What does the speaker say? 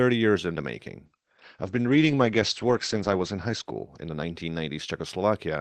years in the making. I've been reading my guest's work since I was in high school, in the 1990s Czechoslovakia